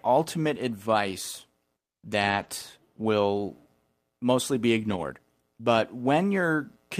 ultimate advice that will mostly be ignored. But when you're